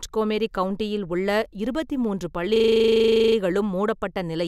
Montgomery கவுண்டியில் உள்ள இருபத்தி மூன்று பள்ளிகளும் மூடப்பட்ட